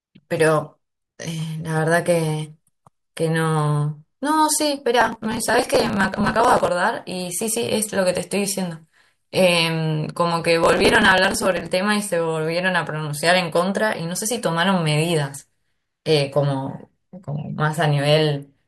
pero eh, la verdad que, que no... No, sí, espera, ¿sabes qué? Me, ac- me acabo de acordar y sí, sí, es lo que te estoy diciendo. Em, como que volvieron a hablar sobre el tema y se volvieron a pronunciar en contra y no sé si tomaron medidas eh, como, como más a nivel